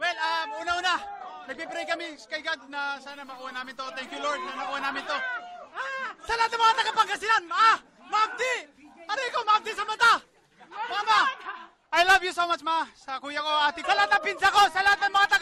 Well, um, una-una, nagpipray kami kay God na sana makuha namin to. Thank you, Lord, na nakuha namin to. Ah, sa lahat ng mga tagapagkasilan, ah, Magdi! Ano ko, Magdi sa mata? Mama! I love you so much, ma. Sa kuya ko, ate sa lahat ng pinsa ko, sa lahat ng mga